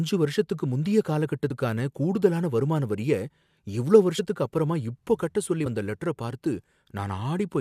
அஞ்சு வருஷத்துக்கு முந்திய காலகட்டத்துக்கான கூடுதலான வருமான வரிய, இவளோ வருஷத்துக்கு அப்புறமா இப்போ கட்ட சொலி வந்த லெட்டர பார்த்து நான் ஆடிப்போய்ட்டேன்.